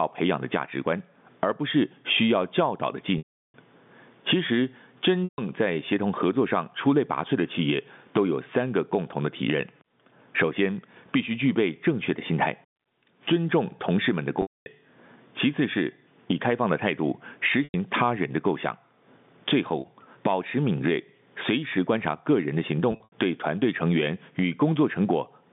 培养的价值观，而不是需要教导的技其实，真正在协同合作上出类拔萃的企业，都有三个共同的体认：首先，必须具备正确的心态，尊重同事们的贡其次是以开放的态度实行他人的构想；最后，保持敏锐，随时观察个人的行动对团队成员与工作成果。